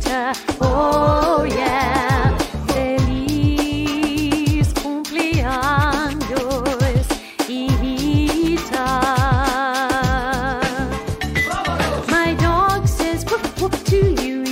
Oh.